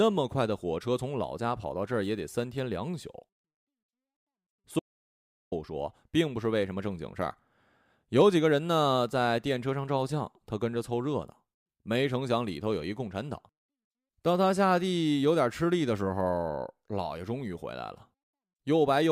那么快的火车从老家跑到这儿也得三天两宿。送又说，并不是为什么正经事儿，有几个人呢在电车上照相，他跟着凑热闹，没成想里头有一共产党。到他下地有点吃力的时候，姥爷终于回来了，又白